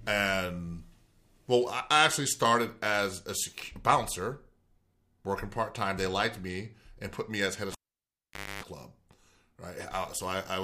and well, I actually started as a sec- bouncer, working part time. They liked me and put me as head of nightclub, right? I, so I, I,